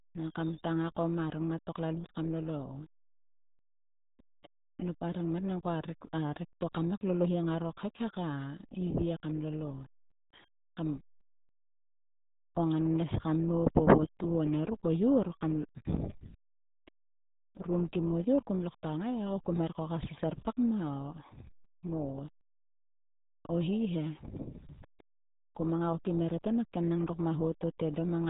Nang kamkta ngaiko ma rengmat to klalout kam lol o. Nop a rengmat nangko a rek. a rek to kam ngai klol o hi ngaro khek heka ivie kam lol o kam. O nganes kam nop. o votu o yor. Kam rum kim o yor. kom lokta ngai e. Ko kum tua seserpak mang o. mo hi he. Koma ngai ko kim erieto nak kenang dok mang a ho to te. Eda mang